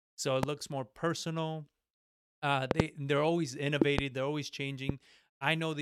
so it looks more personal. Uh, they they're always innovative. They're always changing. I know the